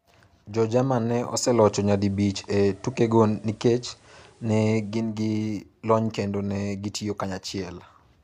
Jo-Jerman ne oselocho nyadibich e tukego nikech ne gin gi lony kendo ne gitiyo kanyachiel.